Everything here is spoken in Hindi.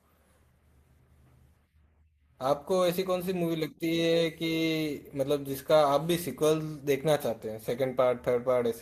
आपको ऐसी कौन सी मूवी लगती है कि मतलब जिसका आप भी सीक्वल देखना चाहते हैं सेकंड पार्ट थर्ड पार्ट ऐसे